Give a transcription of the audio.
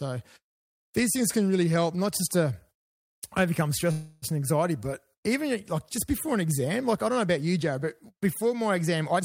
So these things can really help, not just to overcome stress and anxiety, but even like just before an exam, like I don't know about you, Joe, but before my exam, I'd